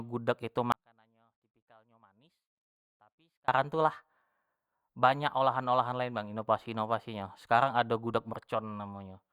gudeg itu sekarang tu lah banyak olahan-olahan lain bang, inovasi-inovasi nyo, sekarang ado gudeg mercon namonyo,